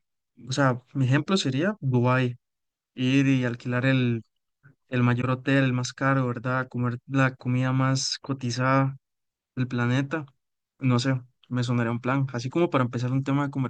o sea, mi ejemplo sería Dubái, ir y alquilar el, el mayor hotel, el más caro, ¿verdad? Comer la comida más cotizada el planeta, no sé, me sonaría un plan. Así como para empezar un tema de